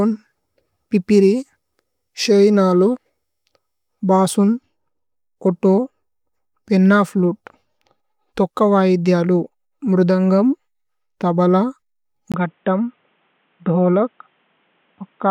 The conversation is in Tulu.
പിപ്പിരി, ശയിനലു, ഭസുന്, ഓതോ, പേന്ന ഫ്ലുതേ, ഥോക്കവൈയലു, മുരുദന്ഗമ്, തബല, ഗത്തമ്, ധോലക്,